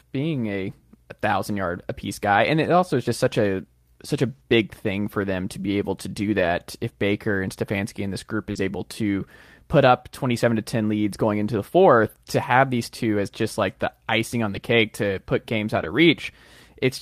being a, a thousand yard a piece guy. And it also is just such a such a big thing for them to be able to do that if Baker and Stefanski and this group is able to put up 27 to 10 leads going into the fourth to have these two as just like the icing on the cake to put games out of reach it's